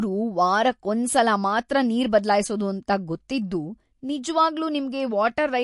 ವಾರಕ್ಕೊಂದ್ಸಲ ಮಾತ್ರ ನೀರ್‌ ಬದ್ಲಾಯ್ಸೋದು ಅಂತ ಗೊತ್ತಿದ್ದೂ ನಿಜ್ವಾಗ್ಲೂ ನಿಮ್ಗೆ ವಾಟರ್